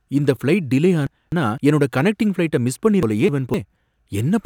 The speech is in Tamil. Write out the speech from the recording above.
இந்த ஃப்ளைட் டிலே ஆனா என்னோட கனெக்டிங் ஃப்ளைட்ட மிஸ் பண்ணிருவேன் போலயே, என்ன